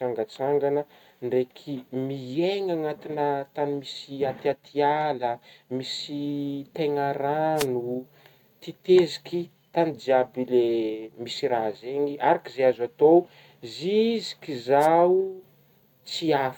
mitsangatsangagna ndraiky miaigna anatigna tagny misy atiaty ala misy tegna ragno, titeziky tagny jiaby le misy raha zegny araka zey azo atao zisky zaho tsy